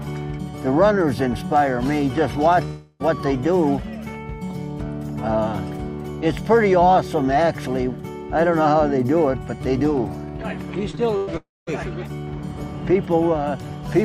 The runners inspire me just watching what they do. Uh, it's pretty awesome, actually. I don't know how they do it, but they do. He's still in good shape. People uh,